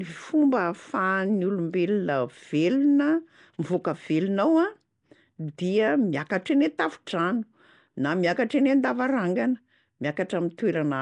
fomba ahafahan'ny olombelona velona- mivoaka velona ao a dia miakatra eny an-tafon-trano, na miakatra eny an-davarangana. Miakatra am'toerana